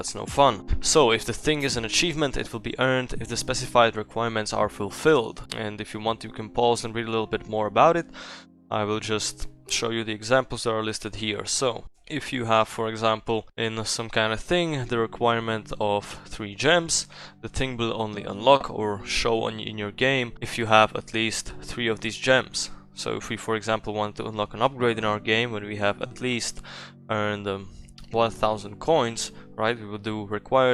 that's no fun. So if the thing is an achievement, it will be earned if the specified requirements are fulfilled. And if you want, you can pause and read a little bit more about it. I will just show you the examples that are listed here. So if you have, for example, in some kind of thing, the requirement of three gems, the thing will only unlock or show on, in your game if you have at least three of these gems. So if we, for example, want to unlock an upgrade in our game when we have at least earned um, 1000 coins, right, we will do required